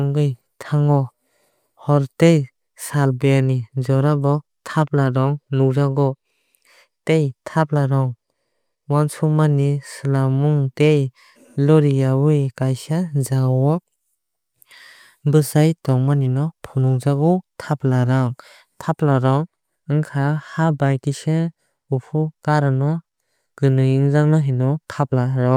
ongui thango. Hor tei sal boya ni jora bo thapla rong nukjago tei thapla rong wuansukmung slaimung tei loriyaui kaaisa jaga o bwchaui tongmani no fumukjago Thapla. Thapla rong ongkha haa bai kisa kufur kara no kwnwui ongjak no hinui thapla rong.